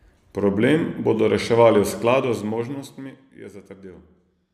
Problem bodo reševali v skladu z zmožnostmi, je zatrdil.